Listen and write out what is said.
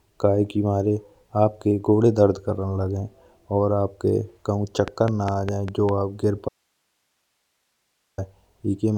काहे के मारे आपकौ गोड़े दर्द करन लागह और आपकौ काहु चक्कर ना जाए। जो आप गिर जाए इके